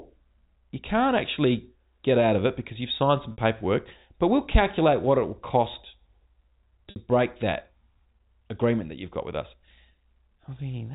you can't actually get out of it because you've signed some paperwork, but we'll calculate what it will cost to break that agreement that you've got with us. I'm thinking,